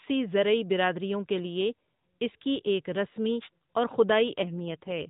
سی زرعی برادریوں کے لیے اس کی ایک رسمی اور خدائی اہمیت ہے